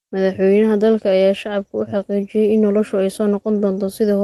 Madaxweynaha dalka ayaa shacabka u xaqiijiyay in noloshu ay soo noqon doonto sidii